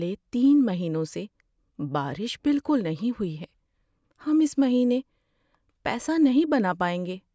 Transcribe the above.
تین مہینوں سے بارش بالکل نہیں ہوئی۔ ہم اس مہینے پیسہ نہیں بنا پائیں گے۔